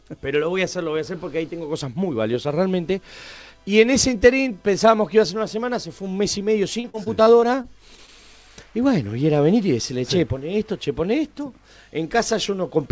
Pero lo voy a hacer, lo voy a hacer porque ahí tengo cosas muy valiosas realmente. Y en ese interín pensábamos que iba a ser una semana, se fue un mes y medio sin computadora. Y bueno, y era venir y decirle, che, pone esto, che, pone esto. En casa yo no completé